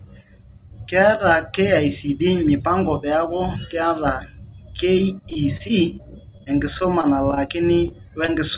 Keeta KICD mipango peaku keeta KEC enkisuma nalaakini wenkisuma